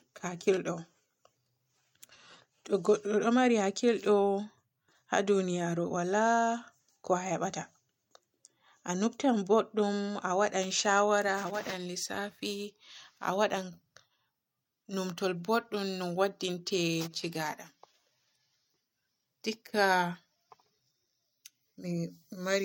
kaakil-kaakilɗo. To godɗo ɗo maari hakkilɗo haa duniyaru waala ko a hebata a nuptan bodɗum, a waadan shawara, a waadan lissafi, a waadan numtul bodɗum no waddinte ciigadam. Dikka mi maari